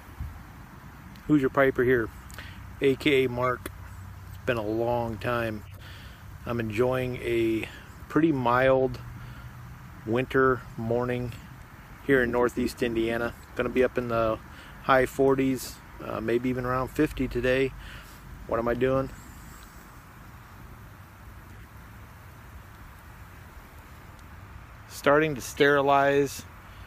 Hoosier Piper here, aka Mark. It's been a long time. I'm enjoying a pretty mild winter morning here in northeast Indiana. Going to be up in the high 40s, uh, maybe even around 50 today. What am I doing? starting to sterilize